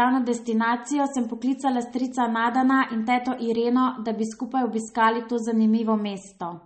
izbrano destinacijo, sem poklicala strica Nadana in teto Ireno, da bi skupaj obiskali to zanimivo mesto.